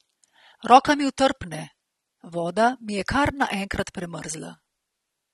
Roka mi otrpne, voda mi je kar naenkrat premrzla.